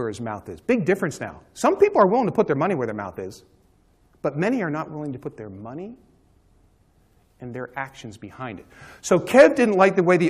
his mouth is. Big difference now. Some people are willing to put their money where their mouth is, but many are not willing to put their money and their actions behind it. So Kev didn't like the way the